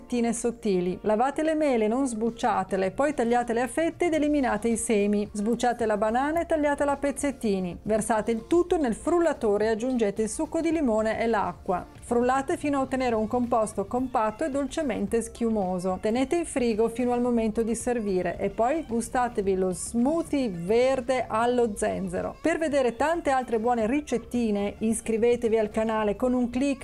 fettine sottili. Lavate le mele, non sbucciatele. Poi tagliatele a fette ed eliminate i semi. Sbucciate la banana e tagliatela a pezzettini. Versate il tutto nel frullatore e aggiungete il succo di limone e l'acqua. Frullate fino a ottenere un composto compatto e dolcemente schiumoso. Tenete in frigo fino al momento di servire e poi gustatevi lo smoothie verde allo zenzero. Per vedere tante altre buone ricettine iscrivetevi al canale con un clic